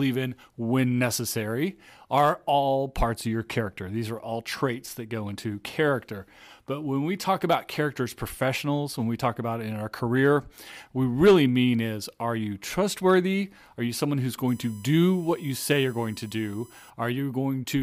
in when necessary are all parts of your character. These are all traits that go into character. But when we talk about character as professionals, when we talk about it in our career, we really mean is are you trustworthy? Are you someone who's going to do what you say you're going to do? Are you going